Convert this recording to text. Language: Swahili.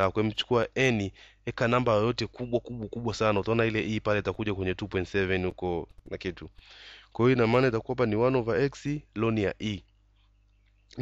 yako emchukua n eka namba yoyote kubwa kubwa kubwa sana utaona ile e pale itakuja kwenye 2.7 huko na kitu kwa hiyo ina maana itakuwa hapa ni 1 over x ln ya e